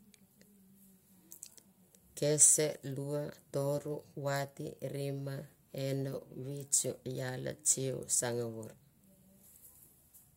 kese, lua toru, vati, rima. enu. vitsio. ia. tsio. sangvor